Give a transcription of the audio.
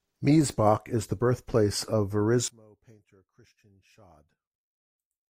Miesbach is the birthplace of Verismo painter Christian Schad.